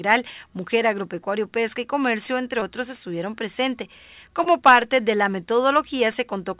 integral, mujer, agropecuario, pesca y comercio, entre otros, estuvieron presentes. Como parte de la metodología se contó